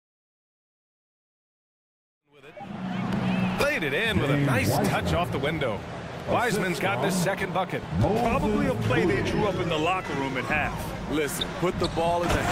Wiseman with it. Played it in with a nice touch off the window. Wiseman's got the second bucket. Probably a play they drew up in the locker room at half. Listen, put the ball in the